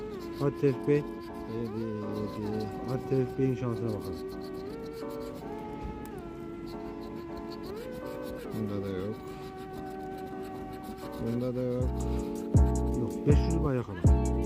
Hadi Tevfik Bey. 7 7. Hadi Tevfik Bey'in şansına bakalım. Bunda da yok. Bunda da yok. Yok 500 baya kadar.